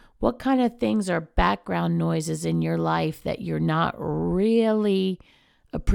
what kind of things are background noises in your life that you're not really